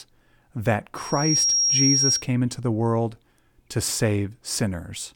that Christ Jesus came into the world to save sinners.